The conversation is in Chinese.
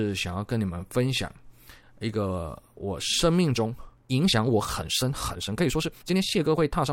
想要跟你们分享。一个我生命中影响我很深很深，可以说是今天谢哥会踏上